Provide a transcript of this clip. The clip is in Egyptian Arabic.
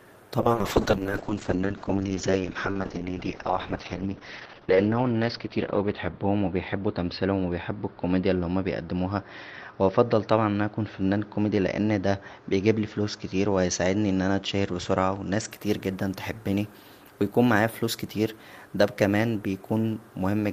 طبعا هفضل ان انا اكون فنان كوميدى زى محمد هنيدى او احمد حلمى لانهم ناس كتير اوى بتحبهم و بيحبو تمثيلهم و بيحبو الكوميديا اللى هما بيقدموها و هفضل طبعا ان انا اكون فنان كوميدى لان دا بيجبلى فلوس كتير و هيساعدنى ان انا اتشهر بسرعه و ناس كتير جدا تحبنى و يكون معايا فلوس كتير دا كمان بيكون مهم